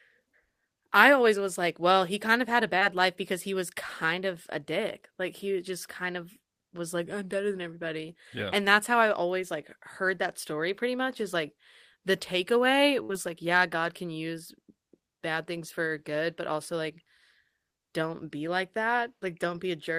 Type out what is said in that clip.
I always was like, well, he kind of had a bad life because he was kind of a dick. Like he just kind of was like, I'm better than everybody. Yeah. And that's how I always like heard that story pretty much is like the takeaway was like, yeah, God can use bad things for good, but also like don't be like that. Like, don't be a jerk